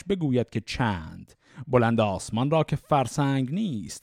بگوید که چند بلند آسمان را که فرسنگ نیست